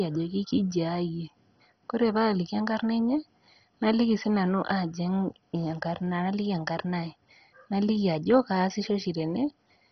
ajoki kijia iyie, Kore paaliki enkarna enye naliki sii nanu aaji naliki enkarna aai. Najoki ajo kaasisho oshi tene,